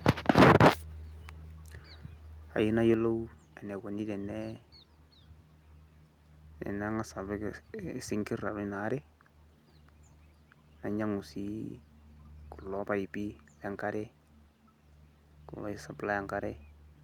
Kayieu nayiolou enikoni tene tanang'asa apik isinkirr atua inaare, nainyang'u si kulo paipi lenkare, kulo oi supply enkare,